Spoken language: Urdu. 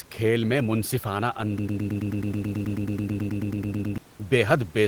کھیل میں منصفانہ انداز بے حد